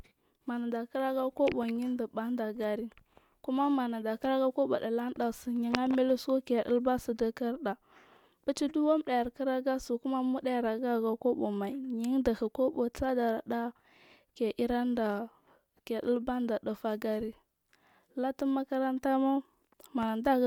manada kiraga kolbi your banda gari kuma manaɗa kara ga kubo ɗiniɗa su yalamailusu ku kediba sidikiɗa bushi wamɗa kiraga su kuma muɗa ar aga ga kubomai yiɗuhukud sa dara ɗa ke iraniɗa bushi wamɗa kiraga su kuma muɗa ar aga ga kubomai yiɗuhukub sa ɗara ɗa ke iraniɗa ɗibanɗ ɗufu gari latu makarantamma madaga